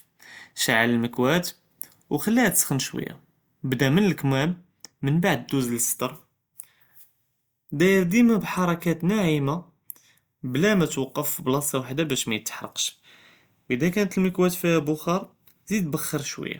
שְעל למכּואַה، נְכלִיהא תְסְחְן שְוִיָה، בדָא מן אלכְמָאם מעדּ דוּן לצְדֶר، דיר דַיים בּחַרכּאת נַעְמָה، בלא מאתוְקף פבּלאצָה וְחדה בּאש מא יִתחְרקְש، אִדָא כאנת למכּואַה פִיהָא בּחַאר זִיד בְּחַר שְוִיָה,